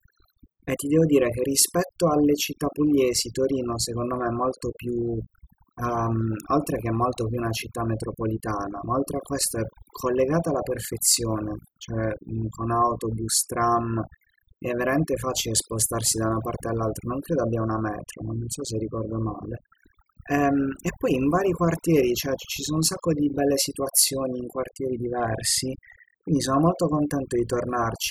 E ti devo dire che rispetto alle città pugliesi, Torino secondo me è molto più, ehm, oltre che è molto più una città metropolitana, ma oltre a questo è collegata alla perfezione, cioè mm, con autobus, tram, è veramente facile spostarsi da una parte all'altra, non credo abbia una metro, non so se ricordo male. Ehm, e poi in vari quartieri, cioè ci sono un sacco di belle situazioni in quartieri diversi, quindi sono molto contento di tornarci